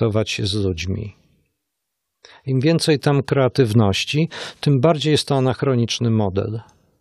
się z ludźmi, im więcej tam kreatywności, tym bardziej jest to anachroniczny model.